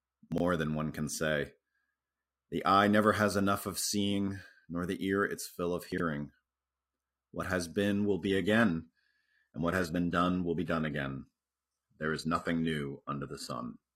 more than one can say. The eye never has enough of seeing, nor the ear its fill of hearing. What has been will be again, and what has been done will be done again. There is nothing new under the sun.